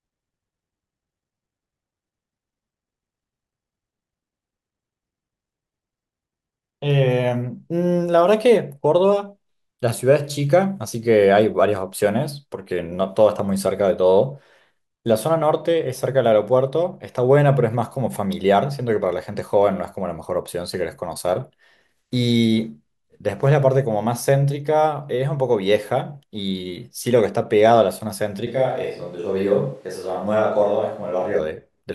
Eh, mm, la verdad que Córdoba, la ciudad es chica, así que hay varias opciones, porque no todo está muy cerca de todo. La zona norte es cerca del aeropuerto, está buena, pero es más como familiar. Siento que para la gente joven no es como la mejor opción si querés conocer. Y después la parte como más céntrica es un poco vieja y sí lo que está pegado a la zona céntrica es donde yo vivo, que se llama Nueva Córdoba, es como el barrio de, de